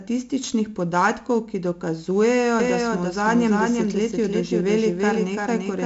statističnih podatkov, ki dokazujejo, da smo v zadnjem desetletju doživeli kar nekaj